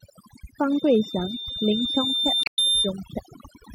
Fang Guixiang Lim Chong Keat Joo Chiat